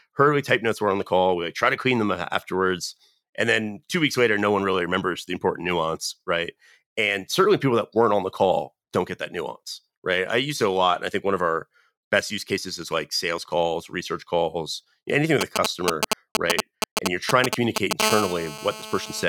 hurriedly type notes we're on the call, we like, try to clean them afterwards, and then two weeks later, no one really remembers the important nuance, right? And certainly, people that weren't on the call don't get that nuance, right? I use it a lot, and I think one of our best use cases is like sales calls, research calls, anything with a customer, right? And you're trying to communicate internally what this person